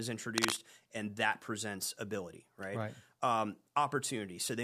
is introduced, and that presents ability. Right. right. Um, opportunity. So they